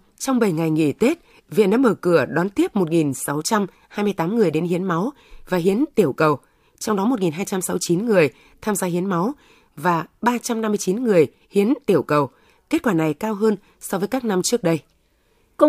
trong 7 ngày nghỉ Tết – viện đã mở cửa đón tiếp 1.628 người đến hiến máu và hiến tiểu cầu, trong đó 1.269 người tham gia hiến máu và 359 người hiến tiểu cầu. Kết quả này cao hơn so với các năm trước đây. Công